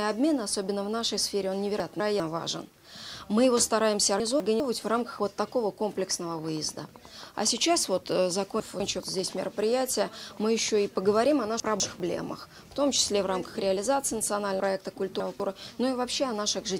обмен, особенно в нашей сфере, он невероятно важен. Мы его стараемся организовывать в рамках вот такого комплексного выезда. А сейчас, вот, э, закончив вот здесь мероприятие, мы еще и поговорим о наших проблемах, в том числе в рамках реализации национального проекта «Культура», ну и вообще о наших